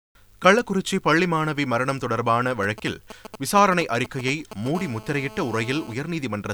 கள்ளக்குறிச்சி பள்ளி மாணவி மரணம் தொடர்பான வழக்கில் விசாரணை அறிக்கையை மூடி முத்திரையிட்ட உரையில் உயர்நீதிமன்றத்தில்